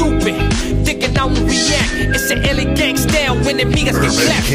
stupid, thinking I won't react. It's an LA gang style when the niggas get clapped.